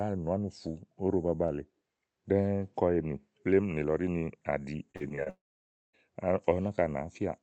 bàáa nú ánùfu óɖo baba lèe ɖɛ́ɛ́ kɔ únì plémú, nìlɔ ɖí ní àɖì ènì áni ɔwɔ náka nàáá fíàà